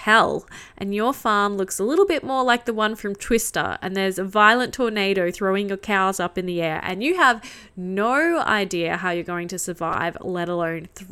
hell and your farm looks a little bit more like the one from Twister, and there's a violent tornado throwing your cows up in the air, and you have no idea how you're going to survive, let alone